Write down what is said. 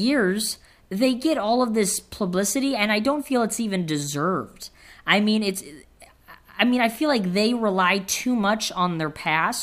years, they get all of this publicity and I don't feel it's even deserved. I mean, it's I mean, I feel like they rely too much on their past